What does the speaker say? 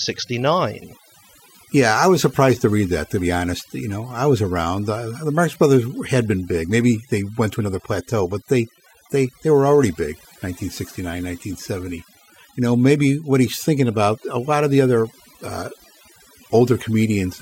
1969 line. Yeah, I was surprised to read that, to be honest. You know, I was around. Uh, the Marx Brothers had been big. Maybe they went to another plateau, but they, they, they were already big, 1969, 1970. You know, maybe what he's thinking about, a lot of the other, uh, older comedians